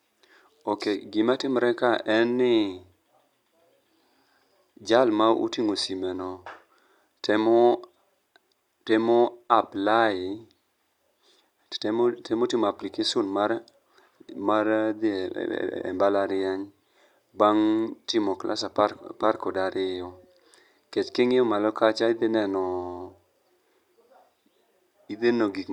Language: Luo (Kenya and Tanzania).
Ok, gimatimre ka en ni jal ma oting'o simeno temo timo application mar dhi e mbalariany bang' timo klas apar kod ariyo nikech ka ing'iyo malo kacha idhineno gik